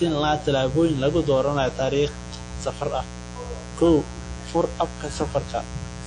siini lahaa talaboyin sida loo dalbado safarka ama